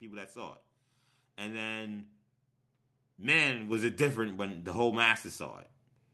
people that saw it. And then, man, was it different when the whole masses saw it.